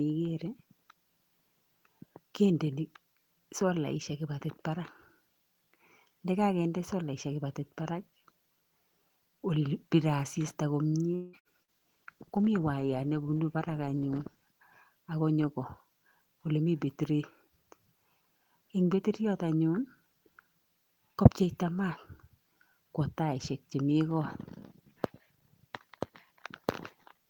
ikere, kindeni solaisiek kibatit barak, nda kakinde solaisiek kibatit barak ii ole bire asista komie, komi wayat nebunu barak anyun akonyo ko ole mi betirit, eng betiriot anyun kopcheita maat eng taisiek chemi kot.